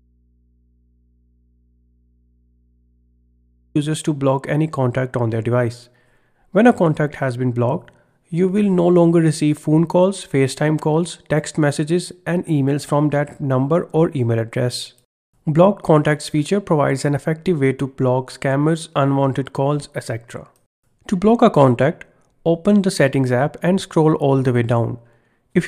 unblock users to block any contact on their device. When a contact has been blocked, you will no longer receive phone calls, FaceTime calls, text messages and emails from that number or email address. Blocked contacts feature provides an effective way to block scammers, unwanted calls, etc. To block a contact, Open the settings app and scroll all the way down. If